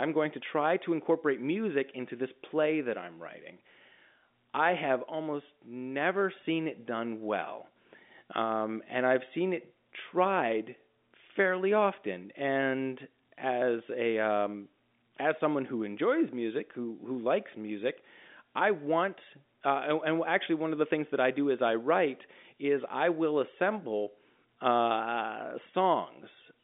I'm going to try to incorporate music into this play that I'm writing. I have almost never seen it done well. Um, and I've seen it tried fairly often. And as a um, as someone who enjoys music, who who likes music, I want uh, and actually one of the things that I do as I write is I will assemble uh, songs